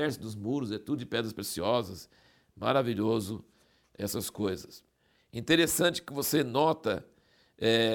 dos muros, é tudo de pedras preciosas, maravilhoso, essas coisas. Interessante que você nota é,